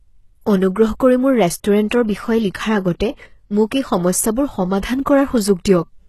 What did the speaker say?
অনুগ্ৰহ কৰি মোৰ ৰেষ্টুৰেণ্টৰ বিষয়ে লিখাৰ আগতে মোক এই সমস্যাবোৰ সমাধান কৰাৰ সুযোগ দিয়ক